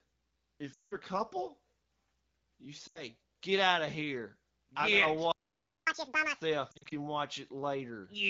If a couple, you say, "Get out of here." Get. I gotta watch this by myself. You can watch it later.